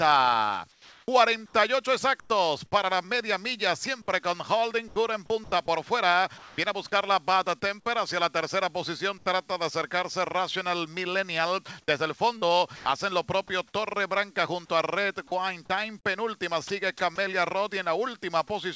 48 exactos para la media milla, siempre con Holding Cure en punta por fuera. Viene a buscar la Bad Temper hacia la tercera posición. Trata de acercarse Rational Millennial. Desde el fondo hacen lo propio Torre Branca junto a Red Wine Time. Penúltima sigue Camelia Roth en la última